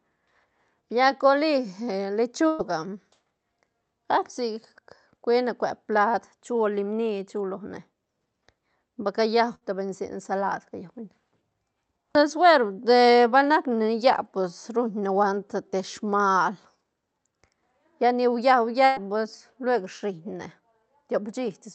lla colish lechug gac sic cuene cue plat chu lim ni chu lone ba cuyau ti beñ ne sec ensalad cayau beñ ne, pues suer de ba nac ne yä pues ruñ ne guant te sman lla ni uya- uya pues lueg shiñ ne tiop shí tis